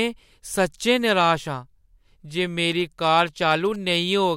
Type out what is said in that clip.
में सच्चैं निराश आं जे मेरी कार चालू नेईं होग।